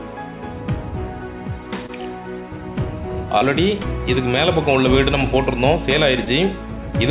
already இதுக்கு மேலே பக்கம் உள்ள வீடு நம்ம போட்டிருந்தோம் சேல் ஆயிடுச்சு